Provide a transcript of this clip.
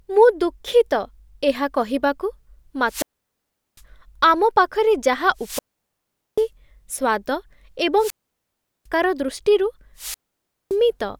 ମୁଁ ଦୁଃଖିତ ଏହା କହିବାକୁ, ଆମ ପାଖରେ ଯାହା ସ୍ୱାଦ ଏବଂ ଆକାର ଦୃଷ୍ଟିରୁ ସୀମିତ